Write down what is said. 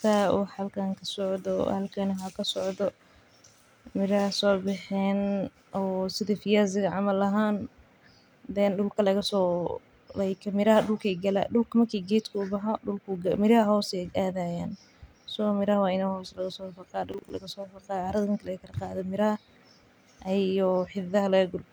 waxa halkan kasocdo marki gedka u baxo miraha caradha marki laga korqadho xididyaha aya laga kor guraa marka sas